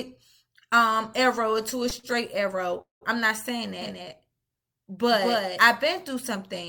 um arrow into a straight arrow. I'm not saying that. But I've been through some